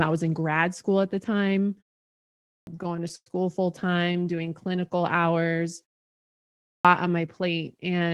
i was in grad school at the time going to school full time, doing clinical hours. lot on my plate. And